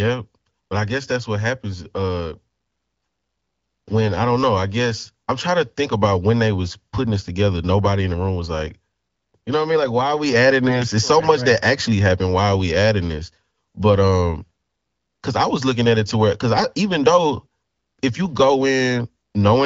Yeah, but I guess that's what happens. Uh, when I don't know, I guess I'm trying to think about when they was putting this together. Nobody in the room was like, you know what I mean? Like, why are we adding this? It's so right, much right. that actually happened. Why are we adding this? But um, cause I was looking at it to where, cause I even though if you go in knowing